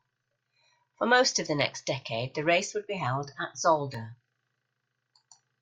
For most of the next decade, the race would be held at Zolder.